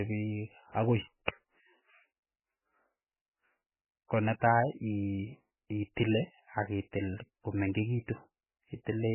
akotepi akoi, ko netai ii- itile akitil komeng'ekitu, itile